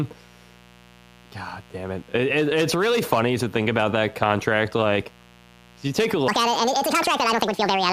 God damn it. it, it it's really funny to think about that contract. Like, you take a look at it, and it, it's a contract that I don't think would feel very out